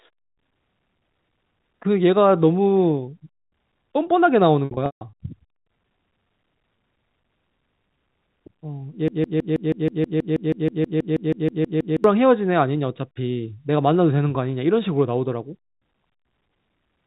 그 얘가 너무 뻔뻔하게 나오는 거야. 어, 너랑 헤어진 애 아니냐, 어차피. 내가 만나도 되는 거 아니냐, 이런 식으로 나오더라고.